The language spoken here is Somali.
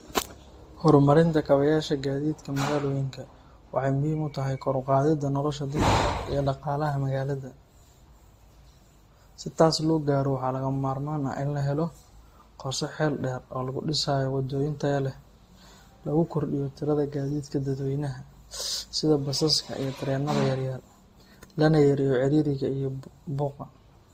Horumarinta kabayasha gaadiidka magaalooyinka waxay muhiim u tahay kor u qaadidda nolosha dadka iyo dhaqaalaha magaalada. Si taas loo gaaro, waxaa lagama maarmaan ah in la helo qorshe xeel dheer oo lagu dhisayo wadooyin tayo leh, lagu kordhiyo tirada gaadiidka dadweynaha sida basaska iyo tareenada yaryar, lana yareeyo ciriiriga iyo buuqa.